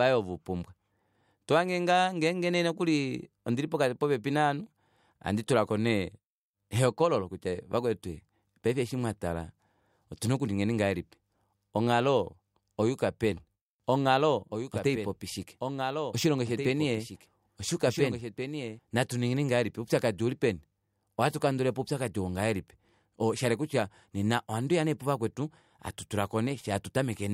Tohange ngaa ngenge nee nokuli ondili popepi novanhu ohandi tulako nee ehokololo kutya vakwetu paife eshi mwatala otuna okuninga ngahelipi onghalo oya yuka peni onghalo otaipopi shike oshilongo shetweni ee oshuuka peni natuningeni ngahelipi oupyakadi oulipeni ohatukandulapo opyakadi ou ngahelipi shahala kutya ohandiya neekuvakwetu hatutulako nee fyee hatutameke